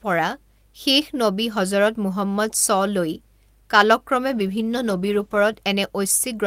পৰা শেষ নবী হজৰত মুহাম্মাদ ছঃ লৈ কালক্ৰমে বিভিন্ন নবীৰ ওপৰত এনে ঐশ্বিক